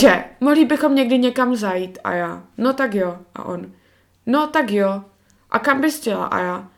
že mohli bychom někdy někam zajít a já. No tak jo. A on. No tak jo. A kam bys chtěla? A já.